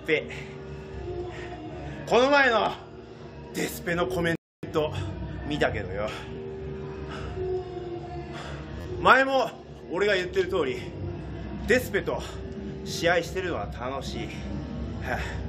ペこの前のデスペのコメント見たけどよ前も俺が言ってる通りデスペと試合してるのは楽しい